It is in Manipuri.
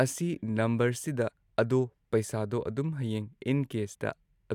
ꯑꯁꯤ ꯅꯝꯕꯔꯁꯤꯗ ꯑꯗꯣ ꯄꯩꯁꯥꯗꯣ ꯑꯗꯨꯝ ꯍꯌꯦꯡ ꯏꯟ ꯀꯦꯁꯇ